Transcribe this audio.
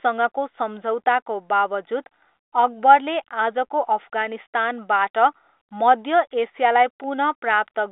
सम्झौताको बावजुद, अकबरले आजको अफगानिस्तानबाट मध्य एसियालाई पुन प्राप्त